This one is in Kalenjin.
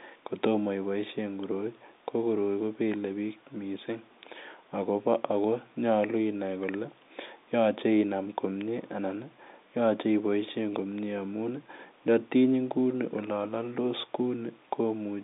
kotomah iboisien koroi ko koroi ko bele biik missing ako nyaluu inai kole yachei inam komyei ii anan yachei iboisien komyei amuun ii nda tinyiiin kuuini olaan laldos kuu ni komuchei